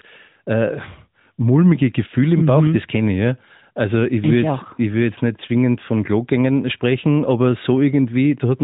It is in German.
äh, mulmige Gefühl im Bauch, mhm. das kenne ich, ja. Also ich will, jetzt, ich will jetzt nicht zwingend von Klogängen sprechen, aber so irgendwie, da hat man